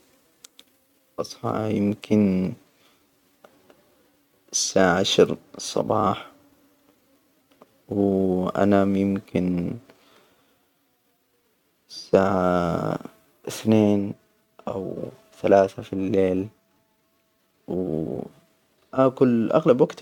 أصحى يمكن، الساعة عشر فى الصباح، وأنام يمكن، الساعة اثنين أو ثلاثة في الليل. و آكل أغلب وجتى،